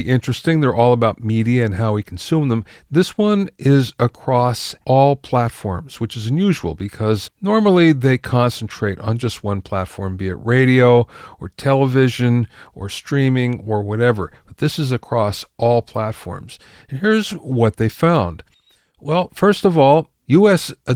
interesting. They're all about media and how we consume them. This one is across all platforms, which is unusual because normally they concentrate on just one platform, be it radio or television or streaming or whatever. But this is across all platforms. And here's what they found. Well, first of all, U.S.